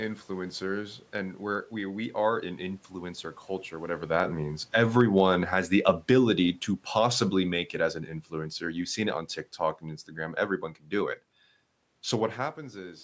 influencers and we're, we, we are in influencer culture, whatever that means, everyone has the ability to possibly make it as an influencer. You've seen it on TikTok and Instagram. Everyone can do it. So what happens is,